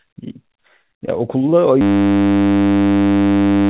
ya okulda